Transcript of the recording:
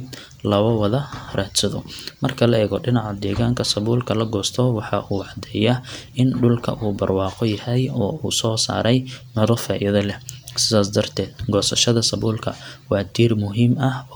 la wada raadsado. Marka la eego dhinaca deegaanka, sabuulka la goosto waxa uu caddeeyaa in dhulku uu barwaaqo yahay oo uu soo saaray midho faa’iido leh. Sidaas darteed, goosashada sabuulka waa tiir muhiim ah